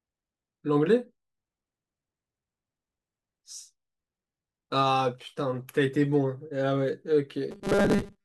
L'anglais? Ah, putain, t'as été bon. hein. Ah ouais, ok, bah allez.